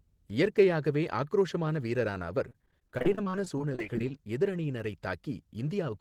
இயற்கையாகவே ஆக்ரோஷமான வீரரான அவர், கடினமான சூழ்நிலைகளில் எதிர் அணியினரை தாக்கி இந்தியாவுக்கு